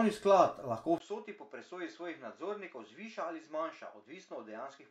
sklad lahko vsoti po presoji svojih nadzornikov zviša ali zmanjša, odvisno od dejanskih